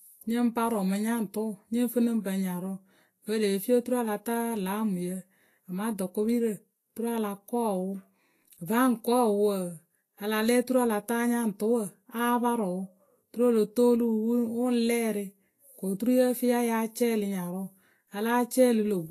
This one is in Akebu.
nyǝ ŋ parɨ wǝ mǝ nyaŋtʊ nyǝ ŋ fǝ nɨ ŋ pǝ nyarʊ. Vǝ́ e le pe fii oturu a la taa lamɨyǝ amaa tʊkʊpirǝ oturu a la kɔɔ wǝ, va ŋ kɔɔ wǝ wǝǝ, a la lɛ oturu a la taa nyaŋtʊwǝ a parɨ wǝ oturu o lo toolu wǝ wǝ ŋ lɛɛrɩ ko oturu yǝ fǝ ya yáa cɛɛlɩ nyarʊ. Aláa cɛɛlɩ lö